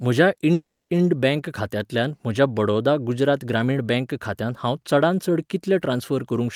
म्हज्या इंडसइंड बँक खात्यांतल्यान म्हज्या बडौदा गुजरात ग्रामीण बँक खात्यांत हांव चडांत चड कितले ट्रान्स्फर करूंक